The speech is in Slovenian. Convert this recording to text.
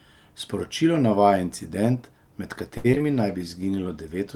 Sporočilo navaja incident, med katerim naj bi izginilo devet